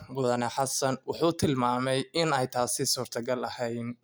mudane Xassan waxa uu tilmaamay in aanay taasi suurtogal ahayn.